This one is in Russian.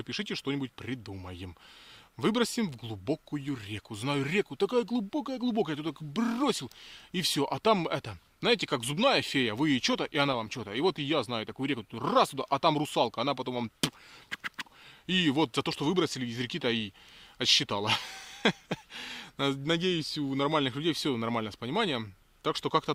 пишите, что-нибудь придумаем. Выбросим в глубокую реку. Знаю реку, такая глубокая-глубокая, я так бросил, и все. А там это, знаете, как зубная фея, вы ей что-то, и она вам что-то. И вот и я знаю такую реку, раз туда, а там русалка, она потом вам и вот за то, что выбросили из реки-то и отсчитала. Надеюсь, у нормальных людей все нормально с пониманием. Так что как-то